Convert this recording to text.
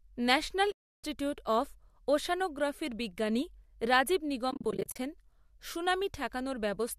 ‘national institute of ওশ্যানোগ্রাফি’র বিজ্ঞানী রাজীব নিগম বলেছেন, ‘‘সুনামি ঠেকানোর ব্যবস্থাও